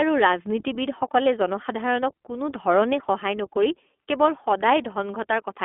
আৰু ৰাজনীতিবিদসকলে জনসাধাৰণক কোনোধৰণে সহায় নকৰি কেৱল সদায় ধন ঘটাৰ